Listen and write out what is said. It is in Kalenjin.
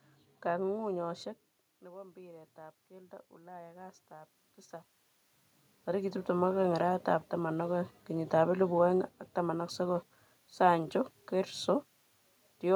Kong'ung'unyoshek nebo mbiret tab keldo Ulaya kastab tisab 22.12.2019:Sancho, Gerso, Diop,